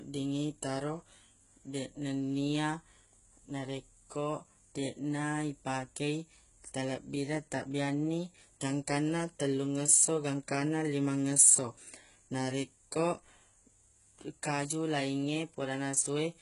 weddingi taro deq nennia narekko deqna ipakei talebbireng tabbianni gangkanna tellungngesso gangkanna limangngesso narekko kaju laingnge pura nasu e